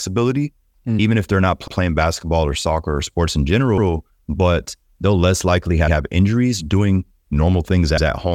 flexibility, mm. even if they're not playing basketball or soccer or sports in general, but they'll less likely have injuries doing normal things at